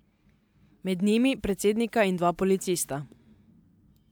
Med njimi predsednika in dva policista.